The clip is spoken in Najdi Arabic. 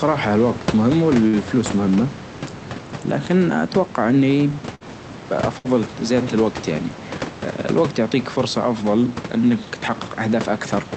الصراحة الوقت مهم والفلوس مهمة، لكن أتوقع إني بأفظل زيادة الوجت يعني الوجت يعطيك فرصة أفظل أنك تحقق أهداف أكثر